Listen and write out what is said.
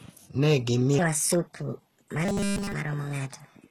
Ne gimiwa supu mar nyanya mamoro ng’ato